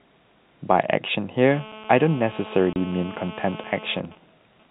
by action here I don't necessarily mean contempt action